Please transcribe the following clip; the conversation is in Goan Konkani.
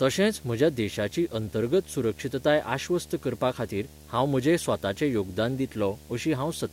तशेंच म्हज्या देशाची अंतर्गत सुरक्षीतताय आश्वस्त करपा खातीर हांव म्हजें स्वताचें योगदान दितलों अशीं हांव